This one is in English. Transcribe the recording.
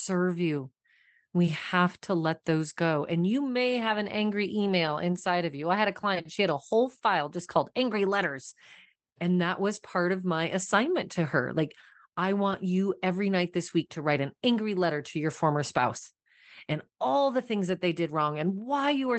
serve you. We have to let those go. And you may have an angry email inside of you. I had a client, she had a whole file just called angry letters. And that was part of my assignment to her. Like, I want you every night this week to write an angry letter to your former spouse and all the things that they did wrong and why you are